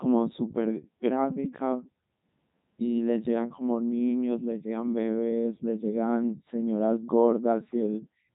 como súper gráfica. Y les llegan como niños, les llegan bebés, les llegan señoras gordas y él